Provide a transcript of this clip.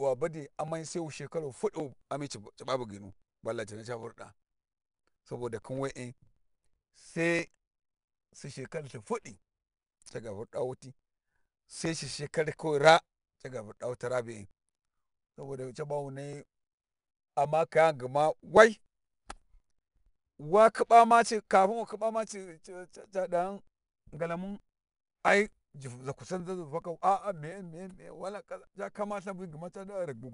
wa bai amai sai wu shekaru fuɗɗi ami ci ɓa bugyinu balantane. Ca Vurda-a saboda khin we'e sai ci shekar lthi fuɗi ca ga vurɗa wuti sai ci sheari kawai raa ca ga vurɗa ti wu raa be'e saboda we ca ba wu nahyi, amma kayani gma wai wa kuɓa ma ci kapin wa khiɓa ma ca ɗighan ngalamun ai jif ʒakwatan naʒi bu fakau a a mai mai wala kaʒa ca kama lthavi gma ca ɗa rugugugu.